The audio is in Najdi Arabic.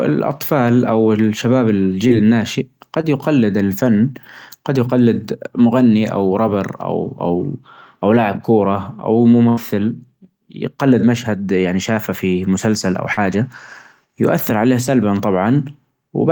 بطبيعة الحال الفن أ زي ما جلنا سلاح ذو حدين ممكن في وقت من الاوقات تسيء إستخدامه أو شي يطلع لك عادة سيئة تنتشر داخل المجتمع أو حاجه وفي النهاية يعني الوضع بيكون كارثي لو ما لو